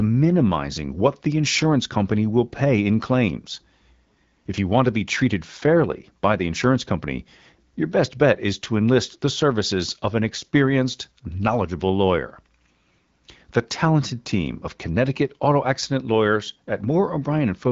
minimizing what the insurance company will pay in claims. If you want to be treated fairly by the insurance company, your best bet is to enlist the services of an experienced, knowledgeable lawyer. The talented team of Connecticut auto accident lawyers at Moore, O'Brien and